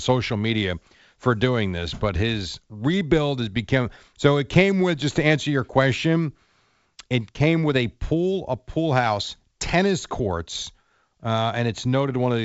social media for doing this, but his rebuild has become so it came with, just to answer your question, it came with a pool, a pool house, tennis courts, uh, and it's noted one of the